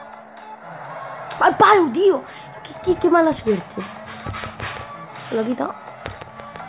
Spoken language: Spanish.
Al palo, tío. Qué, qué, qué mala suerte. Se lo quita.